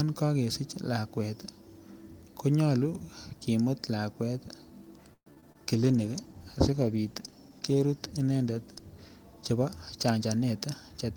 kakesich lakwet konyolu kimut lakwet kilinik sikobit kerut inendet chebo chanjanet